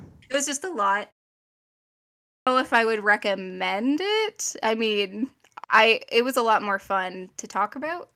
It was just a lot. know if I would recommend it. I mean, I it was a lot more fun to talk about.